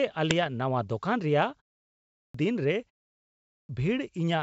ᱟᱞᱮᱭᱟᱜ ᱱᱟᱶᱟ ᱫᱚᱠᱟᱱ ᱨᱮᱭᱟᱜ ᱫᱤᱱ ᱨᱮ ᱵᱷᱤᱲ ᱤᱧᱟᱜ